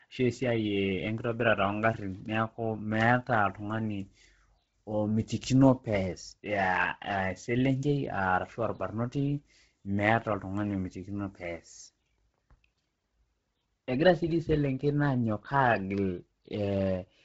ashu esiai enkitobirata oogharhin niaku meeta oltung'ani omitikino pees ee eselenkei arashu olbarnoti meeta oltungani omitikino pees Egira dii dii iselenken anyok agil